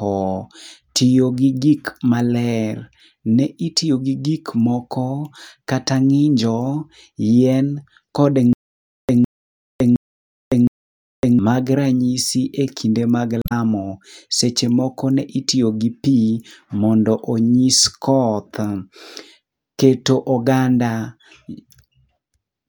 Tiyo gi gik maler: ne itiyo gi gik moko kata ng'injo, yien, kod mag ranyisi e kinde mag lamo. Seche moko ne itiyo gi pi mondo onyis koth. Keto oganda